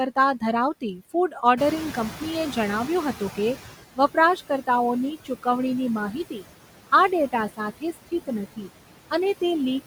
ધરાવતી food ordering કંપનીએ જણાવ્યુંં હતું કે, વપરાશકર્તાઓની ચુકવણીની માહિતી આ ડેટા સાથે સ્થિત નથી અને તે લીક